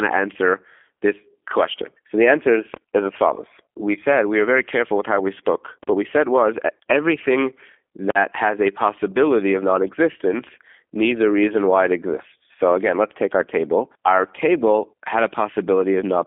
going to answer this question? So the answer is as follows. We said we were very careful with how we spoke. What we said was everything that has a possibility of non-existence needs a reason why it exists. So again, let's take our table. Our table had a possibility of not